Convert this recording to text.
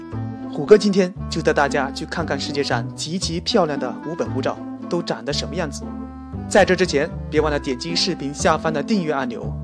虎哥今天就带大家去看看世界上极其漂亮的五本护照都长得什么样子。在这之前，别忘了点击视频下方的订阅按钮